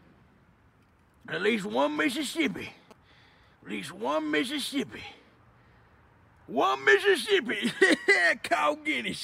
At least one Mississippi. At least one Mississippi. One Mississippi. Kyle Guinness.